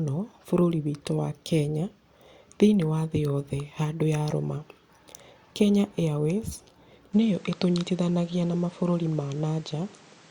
mũno bũrũri witũ wa Kenya, thĩiniĩ wa thĩ yothe handũ yarũma. Kenya Airways nĩyo ĩtũnyitithanagia na mabũrũri ma nanja,